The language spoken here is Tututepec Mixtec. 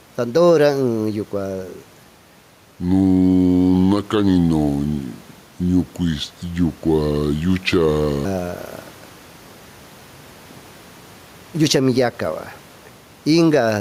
doóra yucua nuna cañino ñuú cuisy yucua yucha miyaca yucua inga